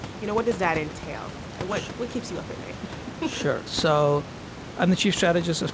you know what does that entail? What what keeps you up at night? sure. So, I'm the chief strategist of